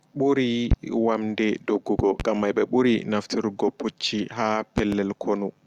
ɓuri wamde doggugo ngam may ɓe ɓuri naftrigo pucci haa pellel konu.